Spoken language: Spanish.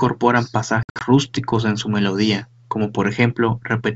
incorporan pasajes rústicos en su melodía, como por ejemplo repetición